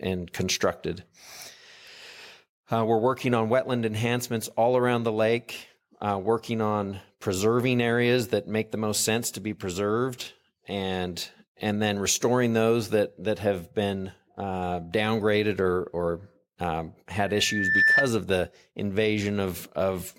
and constructed. Uh, we're working on wetland enhancements all around the lake, uh, working on preserving areas that make the most sense to be preserved, and and then restoring those that that have been uh, downgraded or or um, had issues because of the invasion of of